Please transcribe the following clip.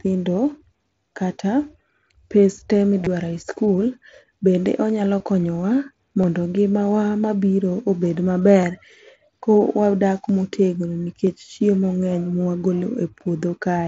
nyithindo kata pes te midwaro e skul. Bende onyalo konyowa mondo ngima wa mabiro obed maber ka wadak motegno nikech chiemo ng'eny mwagolo e puodho kae.